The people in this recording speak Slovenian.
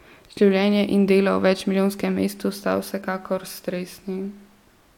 Življenje in delo v večmilijonskem mestu sta vsekakor stresni.